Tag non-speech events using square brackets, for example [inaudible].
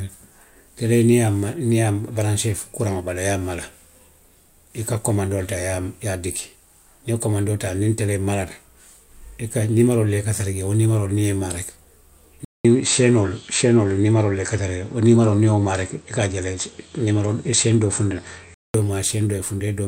[unintelligible] telee niŋ i ye a mala, niŋ i ye a baransee kuraŋo bala, i ye a mala, i ka komandoo le taa i ye a, i ye a diki. Niŋ i ye komandoo taa, niŋ telee malata, i ka niimeroolu, niimeroolu le ka tara jee, wo niimeroolu niŋ i ye i maa rek, niŋ seenoolu, seenoolu niimeroolu le ka tara a bala, wo niimeroo, niŋ i ye wo maa rek, a ka a je le niimeroo, seeni doo funtitanaŋ, i ye doo maa seeni doo ye funtinaŋ, i ye doo